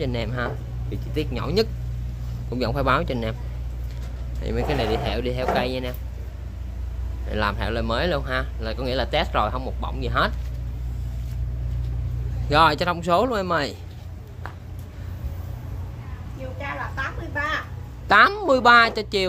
cho anh em ha vì chi tiết nhỏ nhất cũng vẫn phải báo cho anh em thì mấy cái này đi theo đi theo cây nha nè làm theo lời mới luôn ha là có nghĩa là test rồi không một bọng gì hết rồi cho thông số luôn em ơi Chiều cao là 83 83 cho chiều